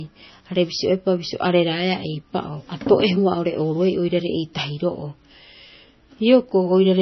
Are bisio'oepa bisio areraeaa eipa'oo, ato'ehua oo'ore ooruai oirare ei tahiro'oo. Hioko'i